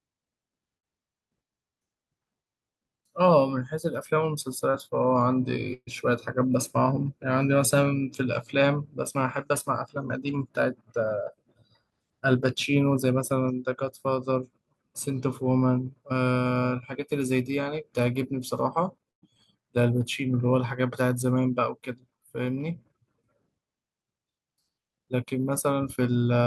اه من حيث الافلام والمسلسلات فهو عندي شويه حاجات بسمعهم يعني عندي مثلا في الافلام بسمع احب اسمع افلام قديمه بتاعت الباتشينو زي مثلا ذا جاد فاذر سنت اوف وومن أه الحاجات اللي زي دي يعني بتعجبني بصراحه ده الباتشينو اللي هو الحاجات بتاعت زمان بقى وكده فاهمني لكن مثلا في ال-